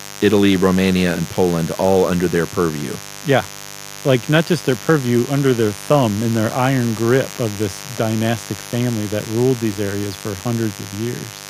Italy, Romania, and Poland all under their purview. Yeah like not just their purview under their thumb in their iron grip of this dynastic family that ruled these areas for hundreds of years.